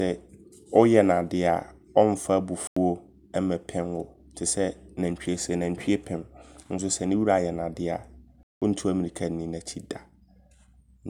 woyɛ no adea ɔmfa abufuo mmɛpem wo. Te sɛ nantwie sei, nantwie pem. Nso sɛ ne wura yɛ no adea ɔntu ammirika nni n'akyi da.